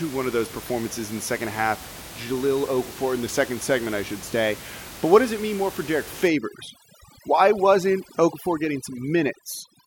one of those performances in the second half Jahlil Okafor in the second segment, I should say. But what does it mean more for Derrick Favors? Why wasn't Okafor getting some minutes?